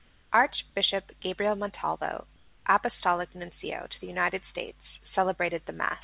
Archbishop Gabriel Montalvo, Apostolic Nuncio to the United States, celebrated the Mass.